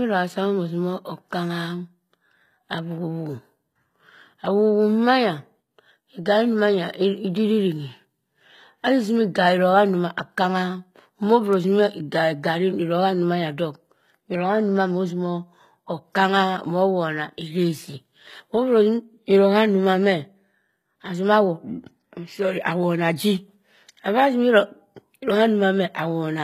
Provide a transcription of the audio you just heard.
erongha sah muh utimah okangha abubunghu abubunghu manya egara rumanya edi re ren asisi meh egareh mah akaha movoro utimeh egare rongha dok erogha duma muh utimo okangha ona ereze mu buru oha duma meh atima awuna aji erongha dimameh awunu